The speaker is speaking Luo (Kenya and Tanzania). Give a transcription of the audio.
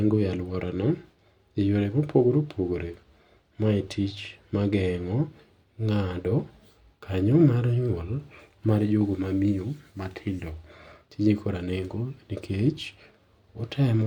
nengo e aluorano e yore ma opogore opogore. Mae tich magengo' nga'do kanyo mar nyuol mar jogo ma miyo matindo. Tijni nikoda nengo' nikech otemo